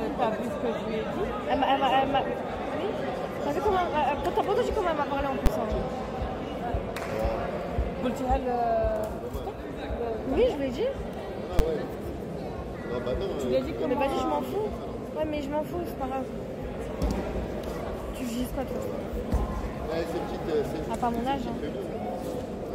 t'as vu ce que je lui ai dit. Elle m'a. Elle m'a. vu euh, Quand j'ai à en plus. Hein. قلتيها ل euh, Oui, je vais dire. Ah ouais. Non, bah non. Euh, tu l'as as dit comment Mais vas-y, je m'en euh, fous. Ouais, mais je m'en fous, c'est pas grave. Tu vises quoi, toi Ouais, c'est petite. c'est- À part mon âge, hein.